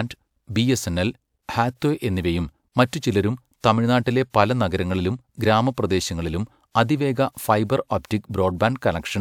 BSNL, Hathway എന്നിവയും മറ്റു ചിലരും തമിഴ്നാട്ടിലെ പല നഗരങ്ങളിലും ഗ്രാമപ്രദേശങ്ങളിലും അതിവേഗ ഫൈബർ ഒപ്റ്റിക് ബ്രോഡ്ബാൻഡ് കണക്ഷൻ